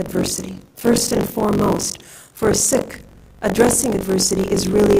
adversity. First and foremost, for a Sikh, addressing adversity is really